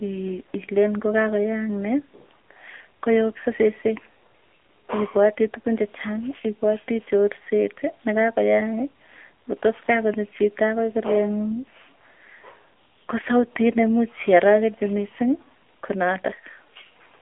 ilen ngokakoyak nee, koyoksa sese ipwoti tukun chechang. Ipwoti chorset nekakoyaki ngotos kakonyo chito akoi kurkee ng'uungii kosautit nemuuch iarakenchi misiing'ii konatok.